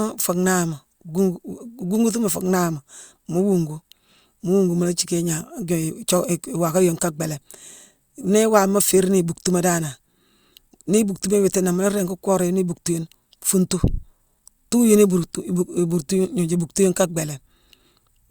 fuu nhaahama-guun-guugutuma fuu nhaahama, mu wuungu, mu wuungu mu la jiické ignaa-dii-jock-iwaaka yune ka bhéélé. Nii waama féérine ni ibuucktuma danane, nii ibucktuma iwiitine nangh mu la ringi kooré yuni ibuucktu yune fuuntu, tuu yuni ibuurtu-ibuuck-ibuurtu-yune-gnooju-ibuucktu yune ka bhéélé.